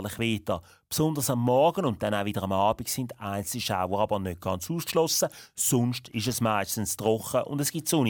weiter. Besonders am Morgen und dann auch wieder am Abend sind einzelne Schauer aber nicht ganz ausgeschlossen. Sonst ist es meistens trocken und es gibt